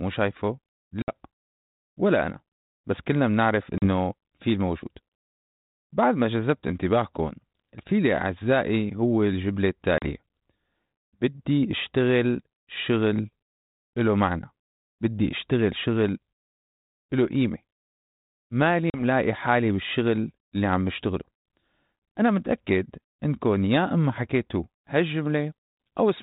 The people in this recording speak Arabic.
مو شايفه؟ لا ولا أنا بس كلنا بنعرف إنه فيل موجود بعد ما جذبت انتباهكم الفيل يا أعزائي هو الجملة التالية بدي اشتغل شغل إله معنى بدي اشتغل شغل إله قيمة مالي ملاقي حالي بالشغل اللي عم بشتغله أنا متأكد إنكم يا إما حكيتوا هالجملة أو